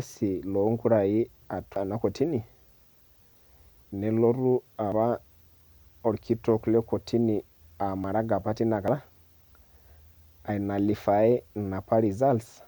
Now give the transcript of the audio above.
lonkurai atua ena kotini ,nelotu apa orkitok le kotini a Maraga apa tinakata, ai nullify inapa results